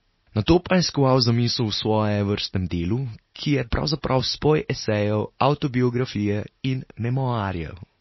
Nato pa je skoval zamisel o svojevrstnem delu, ki je pravzaprav spoj esejev, avtobiografije in memoarjev.